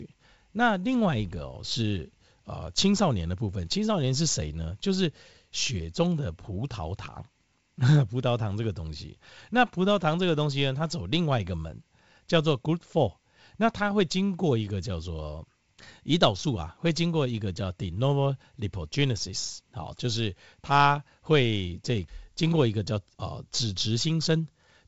那另外一个是呃青少年的部分，青少年是谁呢？就是血中的葡萄糖，葡萄糖这个东西。那葡萄糖这个东西呢，它走另外一个门，叫做 g o o d Four。那它会经过一个叫做胰岛素啊，会经过一个叫 de novo lipogenesis，好，就是它会这经过一个叫呃脂质新生，